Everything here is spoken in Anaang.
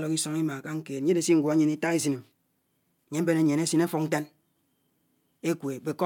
alok isoñg imaa akañg keed anye ade siiwuọ nyurs itausin anye abene ñyièn asin afọk ñtañg ekwe